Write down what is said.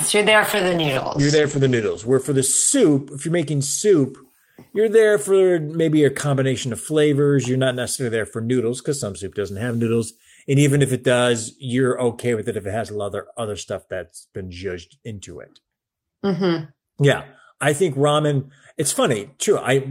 You're there for the noodles. You're there for the noodles. Where for the soup, if you're making soup, you're there for maybe a combination of flavors. You're not necessarily there for noodles because some soup doesn't have noodles. And even if it does, you're okay with it if it has other other stuff that's been judged into it. Mm-hmm. Yeah, I think ramen. It's funny too. I